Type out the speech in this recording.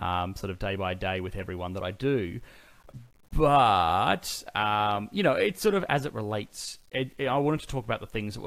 um, sort of day by day with everyone that I do. But um, you know, it's sort of as it relates. It, it, I wanted to talk about the things that